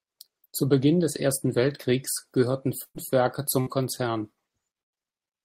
Zu Beginn des Ersten Weltkrieges gehörten fünf Werke zum Konzern.